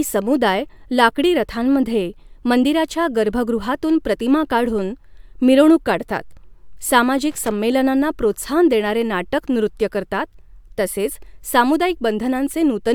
समुदाय लाकडी रथांमध्ये मंदिराच्या गर्भगृहातून प्रतिमा काढून मिरवणूक काढतात, सामाजिक संमेलनांना प्रोत्साहन देणारे नाटक नृत्य करतात तसेच सामुदायिक बंधनांचे